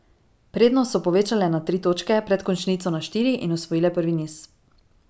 Prednost so povečale na tri točke, pred končnico na štiri in osvojile prvi niz.